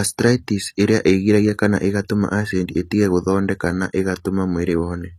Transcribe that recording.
Gastritis) ĩrĩa ĩgiragia kana ĩgatũma acidi ĩtige gũthondeka na ĩgatũma mwĩrĩ ũhone.